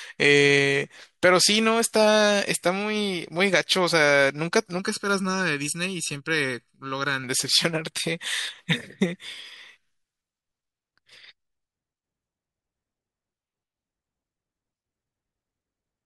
Eh, pero sí, no, está, está muy, muy gacho, o sea, nunca, nunca esperas nada de Disney y siempre logran decepcionarte.